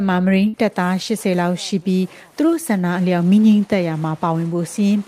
့မှာ Marine တပ်သား80လောက်ရှိပြီးသူတို့ဆန္ဒအလျောက်မိငင်းတက်ရမှာပါဝင်ဖို့စီးရင်ပ